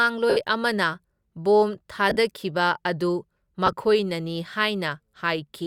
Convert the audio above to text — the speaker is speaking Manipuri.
ꯋꯥꯉꯥꯡꯂꯣꯢ ꯑꯃꯅ ꯕꯣꯝ ꯊꯥꯗꯈꯤꯕ ꯑꯗꯨ ꯃꯈꯣꯢꯅꯅꯤ ꯍꯥꯢꯅ ꯍꯥꯢꯈꯤ꯫